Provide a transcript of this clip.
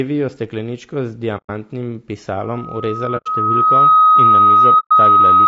Devi je v stekleničko z diamantnim pisalom vrezala številko in na mizo postavila